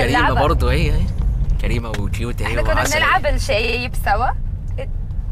كريمه برضه هي كريمه وكيوت هي احنا كنا بنلعب الشايب سوا